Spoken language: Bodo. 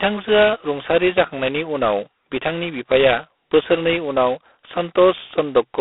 बिथांजोआ रुंसारि जाखांनायनि उनाव, बिथांनि बिफाया बोसोरनै उनाव संतोष चंडोकखौ